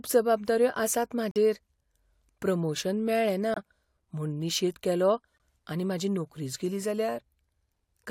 जबाबदाऱ्यो आसात म्हाजेर. प्रमोशन मेळ्ळें ना म्हूण निशेध केलो आनी म्हाजी नोकरीच गेली जाल्यार?